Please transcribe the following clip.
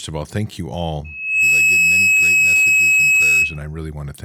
of all, thank you all because I get many great messages and prayers, and I really want to